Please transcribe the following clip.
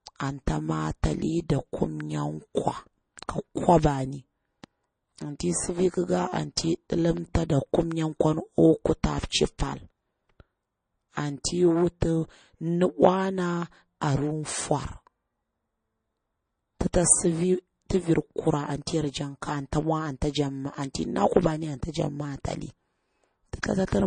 Anta matali da kumnya kwa ka ka larabani, anti sifi kikari, anti ɗilimta da kum nya kwani akwa kuta pchi pal, anti wuti nubwana aru fwar, ti sifi ti vir kura anti yar jakti ka, anti ta mwar anti na kwabani anti ta mwar anti na kwabwani anti ta jakti matali tita thlatir